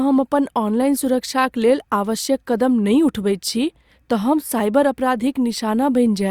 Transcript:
हम अपन ऑनलाइन सुरक्षाक लेल आवश्यक कदम नहि उठबैत छी तँ हम साइबर अपराधीक निशाना बनि जायब।